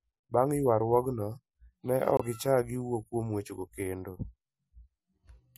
Bang' ywaruokno, ne ok gichak giwuo kuom wechego kendo".